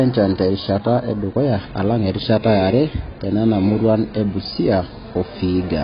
enchan terishata edukuya alang erishata yare tenena muruan e Busia o te Vihiga.